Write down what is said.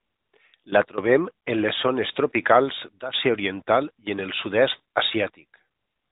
La trobem en les zones tropicals d'Àsia Oriental i en el sud-est asiàtic.